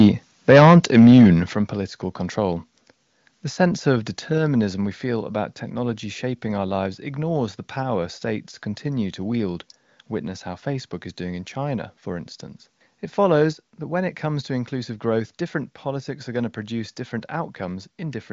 be, they aren't immune from political control. The sense of determinism we feel about technology shaping our lives ignores the power states continue to wield. Witness how Facebook is doing in China, for instance. It follows that when it comes to inclusive growth, different politics are going to produce different outcomes in different